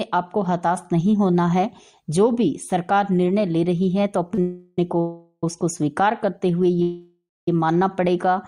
आपको हताश नहीं होना है जो भी सरकार निर्णय ले रही है तो अपने को उसको स्वीकार करते हुए ये मानना पड़ेगा